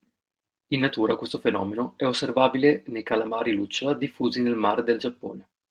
In natura, questo fenomeno è osservabile nei calamari lucciola diffusi nel mare del Giappone.